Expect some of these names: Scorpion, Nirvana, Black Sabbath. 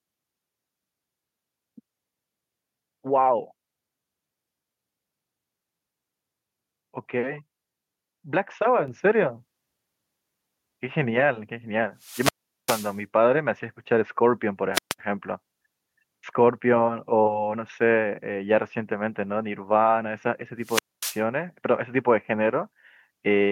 Wow. Ok. Black Sabbath, ¿en serio? Qué genial, qué genial. mi padre me hacía escuchar Scorpion, por ejemplo. Scorpion o no sé, eh, ya recientemente, ¿no? Nirvana, esa, ese tipo canciones, pero ese tipo de género. Eh,